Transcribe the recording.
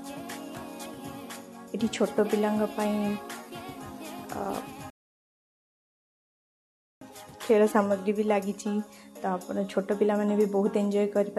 छोट पाई खेल सामग्री भी लगी छोट भी बहुत एंजय